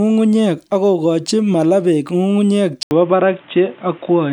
nyung'unyek akokochi mala beek nyung'unyek chebo barak che akwaen